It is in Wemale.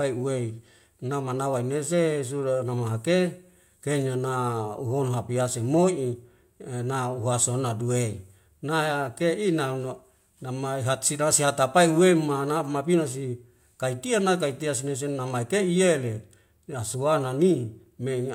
uwei na mana waineze zuda namahake kenyana uhon hapiase moi'i ena uhasona duwe na ke ina mo nama e hatsinasi hatapae weimana mapina si kaitian na kaitia senasenamai ke'iyele yasuwana ni me